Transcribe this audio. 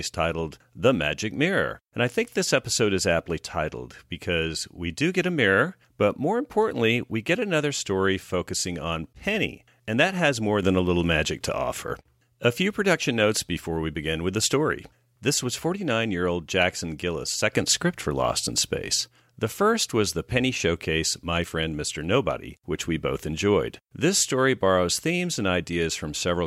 titled The Magic Mirror. And I think this episode is aptly titled because we do get a mirror, but more importantly, we get another story focusing on Penny, and that has more than a little magic to offer. A few production notes before we begin with the story. This was 49 year old Jackson Gillis' second script for Lost in Space. The first was the Penny Showcase My Friend Mr. Nobody, which we both enjoyed. This story borrows themes and ideas from several